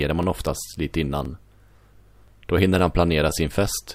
man oftast lite innan. Då hinner han planera sin fest.